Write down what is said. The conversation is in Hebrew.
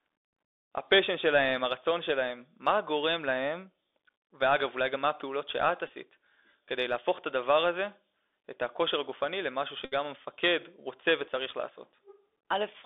הפשן שלהם, הרצון שלהם. מה גורם להם, ואגב, אולי גם מה הפעולות שאת עשית, כדי להפוך את הדבר הזה, את הכושר הגופני, למשהו שגם המפקד רוצה וצריך לעשות. א',